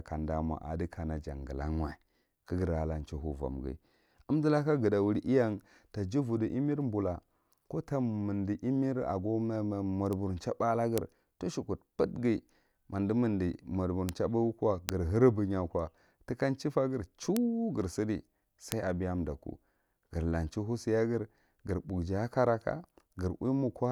kamda adi kana ja nhghalanwa ka gre la chauhu vomghi umdu laka ga ta wuni iyan to jufuɗi imir bula ko mirdi imirri aga me me madugar hathbe lagre tushekudpet ghi madi mirdi modugar hathbe gab ko gre zhrbena ko tika thufegre chuw gre side sail aba ako daku gre la chauhu siye gre, gre bokji ako karaka gre uwi mokkawar